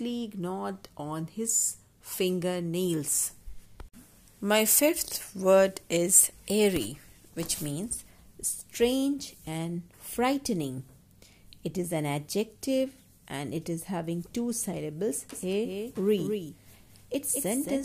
gnawed on his fingernails. My fifth word is airy, which means strange and frightening. It is an adjective and it is having two syllables airy. Its sentence